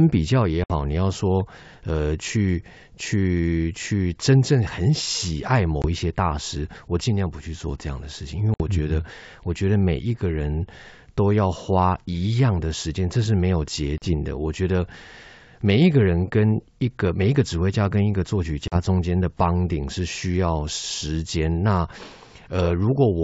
比较也好，你要说呃，去去去真正很喜爱某一些大师，我尽量不去做这样的事情，因为我觉得，我觉得每一个人都要花一样的时间，这是没有捷径的。我觉得每一个人跟一个每一个指挥家跟一个作曲家中间的 bonding 是需要时间。那。呃，如果我